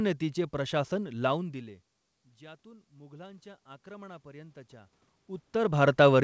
सल्तनतीचे प्रशासन लावून दिले, ज्यातून मुघलांच्या आक्रमणापर्यंतच्या उत्तर भारतावरील